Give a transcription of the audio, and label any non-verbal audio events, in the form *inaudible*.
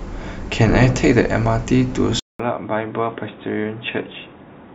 *noise* can I take the M R T to Shalom Bible Presbyterian Church